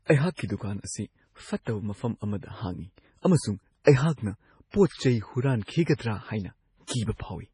ꯑꯩꯍꯥꯛꯀꯤ ꯗꯨꯀꯥꯟ ꯑꯁꯤ ꯐꯠꯇꯕ ꯃꯐꯝ ꯑꯃꯗ ꯍꯥꯡꯉꯤ ꯑꯃꯁꯨꯡ ꯑꯩꯍꯥꯛꯅ ꯄꯣꯠ-ꯆꯩ ꯍꯨꯔꯥꯟꯈꯤꯒꯗ꯭ꯔꯥ ꯍꯥꯏꯅ ꯀꯤꯕ ꯐꯥꯎꯋꯤ ꯫